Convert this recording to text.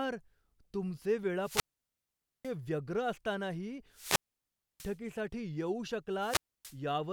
तुमचे व्यग्र असतानाही बैठकीसाठी येऊ शकलात यावर